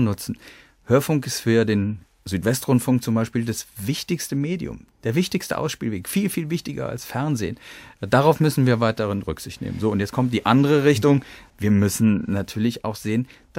nutzen. Hörfunk ist für den Südwestrundfunk zum Beispiel das wichtigste Medium, der wichtigste Ausspielweg, viel, viel wichtiger als Fernsehen. Darauf müssen wir weiterhin Rücksicht nehmen. So, und jetzt kommt die andere Richtung. Wir müssen natürlich auch sehen,